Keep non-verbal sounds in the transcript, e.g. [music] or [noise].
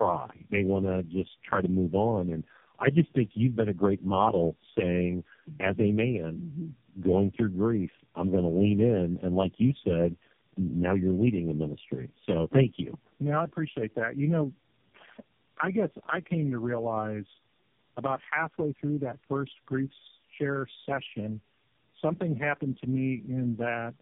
cry. They want to just try to move on. And I just think you've been a great model saying, mm-hmm. as a man mm-hmm. going through grief, I'm going to lean in. And like you said, now you're leading a ministry. So thank you. Man, I appreciate that. You know, [sighs] I guess I came to realize about halfway through that first grief share session, something happened to me in that